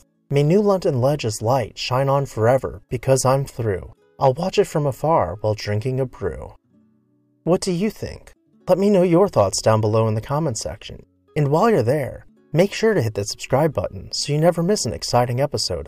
May New London Ledge's light shine on forever because I'm through. I'll watch it from afar while drinking a brew. What do you think? Let me know your thoughts down below in the comments section. And while you're there, make sure to hit that subscribe button so you never miss an exciting episode